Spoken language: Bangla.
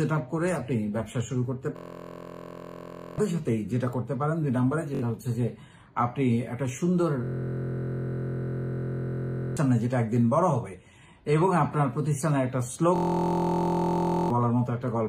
সেট করে আপনি ব্যবসা শুরু করতে সাথে সাথেই যেটা করতে পারেন দুই নম্বরে যেটা হচ্ছে যে আপনি একটা সুন্দর প্রতিষ্ঠানে যেটা একদিন বড় হবে এবং আপনার প্রতিষ্ঠানের একটা স্লোগান বলার মতো একটা গল্প